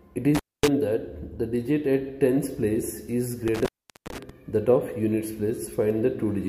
It is given that the digit at tens place is greater that of units place. Find the two digit